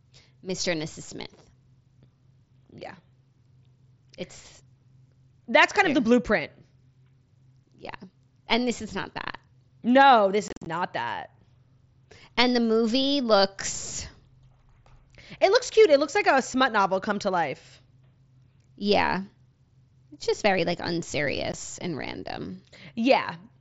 Mr. and Mrs. Smith. Yeah. It's that's kind of the blueprint. Yeah. And this is not that. No, this is not that. And the movie looks It looks cute. It looks like a smut novel come to life. Yeah. It's just very like unserious and random. Yeah.